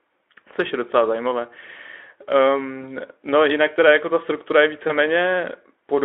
což je docela zajímavé. Um, no jinak teda jako ta struktura je víceméně